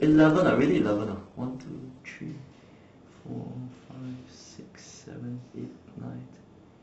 eleven ah really eleven ah one two three four five six seven eight nine ten